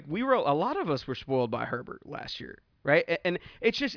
we were, a lot of us were spoiled by Herbert last year, right? And, and it's just,